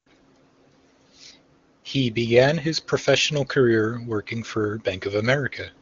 He began his professional career working for Bank of America.